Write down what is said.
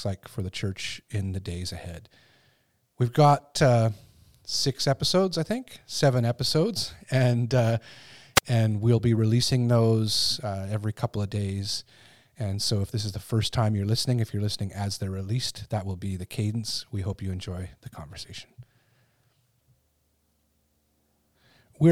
like for the church in the days ahead. We've got uh, six episodes, I think, seven episodes, and uh, and we'll be releasing those uh, every couple of days. And so, if this is the first time you're listening, if you're listening as they're released, that will be the cadence. We hope you enjoy the conversation. We